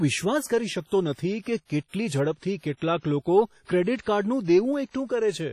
વિશ્વાસ કરી શકતો નથી કે કેટલી ઝડપથી કેટલાક લોકો ક્રેડિટ કાર્ડનું દેવું એકઠું કરે છે.